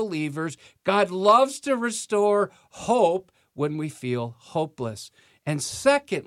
believers. God loves to restore hope when we feel hopeless. And secondly,